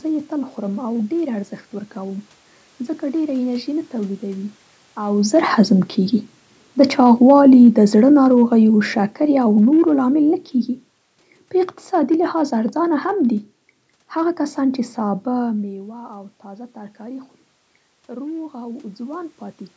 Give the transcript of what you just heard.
زه یې تل خورم او ډېر ارزښت ورکوم؛ ځکه ډېره انرژي نه تولیدوي او زر هضم کېږي. د چاغوالي، د زړه ناروغیو، شکرې او نورو لامل نه کېږي. په اقتصادي لحاظ ارزانه هم دي. هغه کسان چې سابه، مېوه او تازه ترکاري خوري روغ او ځوان پاتې